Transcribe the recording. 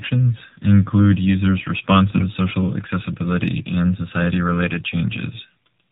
interactions include users' responses, social accessibility and society related changes.